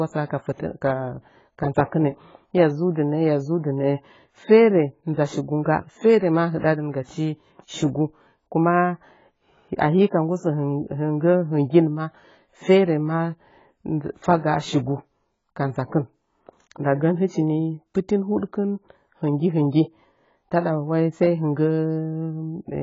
nggwasaa ka fəfən – ka-dzakɨnɨ, hiya zəudɨ nə’ə-hiya zəudɨ nə’ə ferə nza shigu ngga ferə ma hɨdadɨng achi shigu, kuma ahika nggosə higgə hɨnggin ma ferə maa fegaa shigu ka ndzakin ndagən hɨchi nii pɨtin hudkɨn hɨnggə hɨnggi taɗa wai sai hɨnggəə